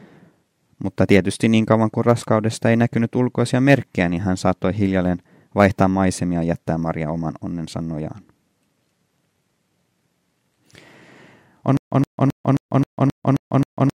mutta tietysti niin kauan kuin raskaudesta ei näkynyt ulkoisia merkkejä, niin hän saattoi hiljalleen vaihtaa maisemia ja jättää Maria oman onnensa nojaan. On